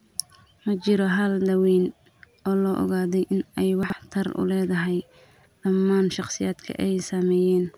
Ma jiro hal daaweyn oo la ogaaday in ay waxtar u leedahay dhammaan shakhsiyaadka ay saameeyeen.